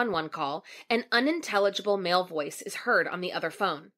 call, an unintelligible male voice is heard on the other phone.